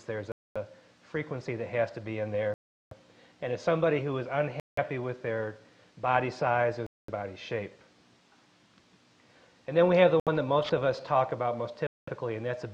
there's a frequency that has to be in there. And it's somebody who is unhappy with their body size or their body shape. And then we have the one that most of us talk about most typically, and that's a